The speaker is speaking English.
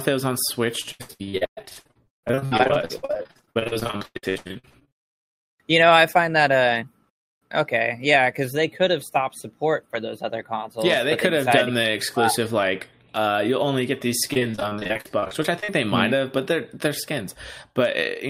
if it was on Switch just yet. I don't think, no, it, I was, don't think it was. But it was on PlayStation. You know, I find that uh, Okay, yeah, because they could have stopped support for those other consoles. Yeah, they could have done the exclusive like uh, you'll only get these skins on the Xbox, which I think they might mm-hmm. have, but they're they're skins. But eh, you